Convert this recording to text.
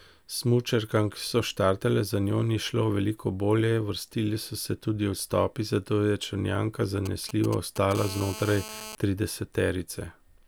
Smučarkam, ki so štartale za njo, ni šlo veliko bolje, vrstili so se tudi odstopi, zato je Črnjanka zanesljivo ostala znotraj trideseterice.